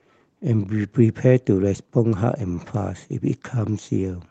and be prepared to respond hard and fast it be comes here